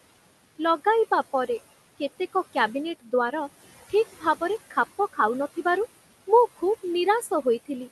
ଲଗାଇବା ପରେ କେତେକ କ୍ୟାବିନେଟ୍ ଦ୍ୱାର ଠିକ୍ ଭାବରେ ଖାପ ଖାଉନଥିବାରୁ ମୁଁ ଖୁବ୍ ନିରାଶ ହୋଇଥିଲି।